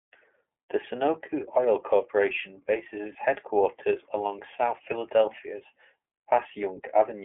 The Sunoco oil corporation bases its headquarters along South Philadelphia's Passyunk Avenue.